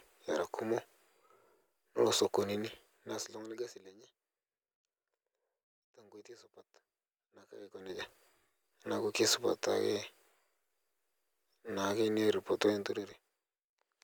era kumok nilo sokonini nias ltungani lkasi lenye tenkotei supat naake ako neja naaku keisupat taake naake eripotoi nturore